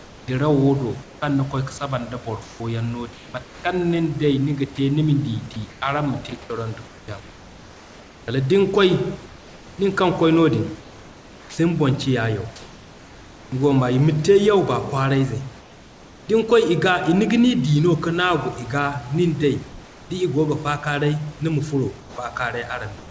dirawo do kaŋ ni kwaay ka sabanda boro fo yaŋ noodin. Mate kaŋ nin day niga te ni m'i di araŋ mate coro nda coro yaŋ. Kala din kwaay, nin kaŋ kwaay noodin, sin boŋ ciya yaw nigo ma. Min boŋ te yaw b'a kwaara ize. Din kwaay i ga, niga n'i di no ka naagu i ga nin day da i goo ga fakaaray nima furo ka fakaaray araŋ day.